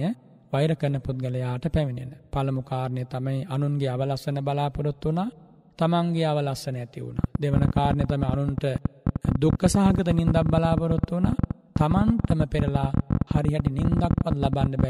වෛර කරන පුද්ගලයාට පැමිණෙන. පළමු කාරණය තමයි අනුන්ගේ අවලස්සන බලාපොරොත්තු වුණා තමන්ගේ අවලස්සන ඇති වුණ. දෙවන කාරණය තම අනුන්ට දුක්ක සහගත නින්දක් බලාපොරොත්තු වුණ තමන්ටම පෙරලා හරිහට නින්දක්වත් ලබන්න